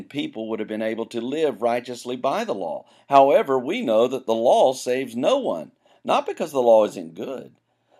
people would have been able to live righteously by the law. However, we know that the law saves no one, not because the law isn't good,